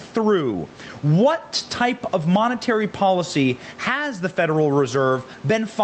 through what type of monetary policy has the Federal Reserve been